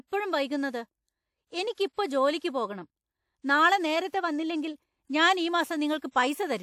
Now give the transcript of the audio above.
എപ്പോഴും വൈകുന്നത്? എനിക്ക് ഇപ്പോ ജോലിക്ക് പോകണം! നാളെ നേരത്തെ വന്നില്ലെങ്കിൽ ഞാൻ ഈ മാസം നിങ്ങൾക്ക് പൈസ തരില്ല.